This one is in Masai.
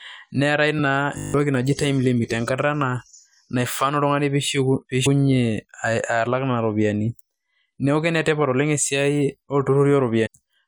neetae naa entoki naji time limit ,entoki naaifaa na oltungani pee ishukunye ashuk